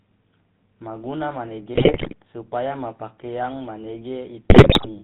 ma guna manege supaya ma pakeang manege itebini